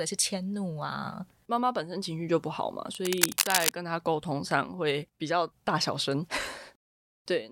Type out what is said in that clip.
是迁怒啊。妈妈本身情绪就不好嘛，所以在跟他沟通上会比较大小声。对，